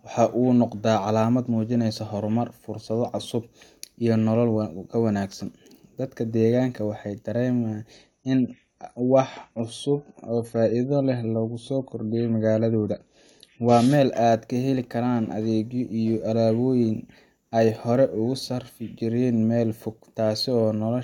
waxaa u noqda calamaad mujineysa fursaado cusub iyo nolol wanagsan, dadka deganka waxee dareman in wax cusub oo faidho leh lagu so kordiyo magaladoda waa meel aa kaheli karan adhegyo iyo alaboyin ee hore usarfi jiren meel fog tasi oo nolosha